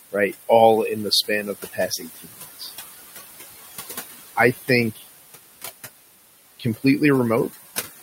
right? All in the span of the past 18 months. I think completely remote